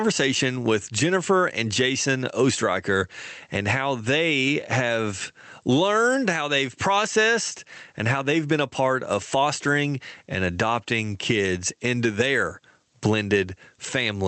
conversation with Jennifer and Jason Ostreicher and how they have learned, how they've processed, and how they've been a part of fostering and adopting kids into their blended family.